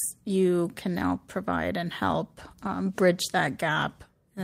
you can now provide and help um, bridge that gap that